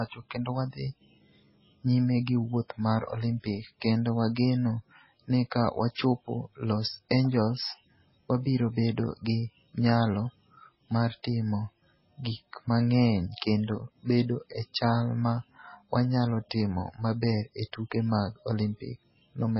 pacho kendo wadhi nyime gi wuoth mar Olimpik kendo wageno ni ka wachopo Los Angeles, wabiro bedo gi nyalo mar timo gik mang'eny kendo bedo e chal ma wanyalo timo maber e tuke mag Olimpik, " nomedo